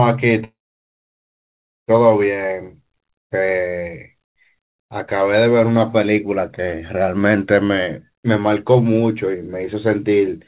aquí todo bien. Eh, acabé de ver una película que realmente me, me marcó mucho y me hizo sentir